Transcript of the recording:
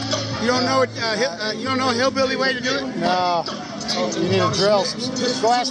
You don't know what, uh, uh, you don't know a hillbilly way to do it? No. Oh, you need a drill. Go ask